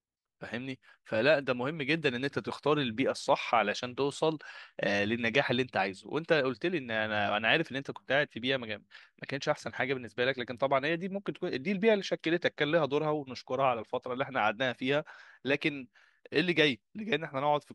فاهمني فلا ده مهم جدا ان انت تختار البيئه الصح علشان توصل آه، للنجاح اللي انت عايزه وانت قلت لي ان انا انا عارف ان انت كنت قاعد في بيئه ما كان- ما كانتش احسن حاجه بالنسبه لك لكن طبعا هي دي ممكن تكون دي البيئه اللي شكلتك كان لها دورها ونشكرها على الفتره اللي احنا قعدناها فيها لكن ايه اللي جاي اللي جاي ان احنا نقعد في